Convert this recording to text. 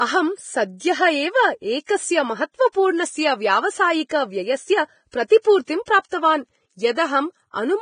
अहम् सद्यः एव एकस्य महत्त्वपूर्णस्य व्यावसायिक व्ययस्य प्रतिपूर्तिं प्राप्तवान्, यदहं